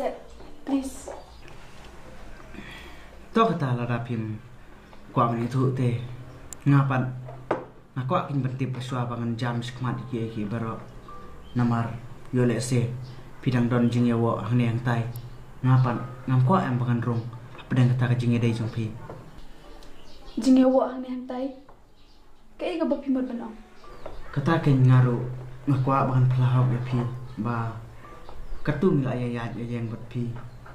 please toh kita larapin kuat menitu teh ngapan aku nah, akan berhenti pesua bangan jam sekmat iki iki baro namar yo se pidang don jing yawo hang yang tai ngapan ngam kuat am bangan rong pedang kata kejing ya dai jong pi jing yawo hang yang tai kai ga bapi mor benong kata ke ngaru ngakuat bangan pelahau ya pi ba ketum la ya ya, ya ya yang berpi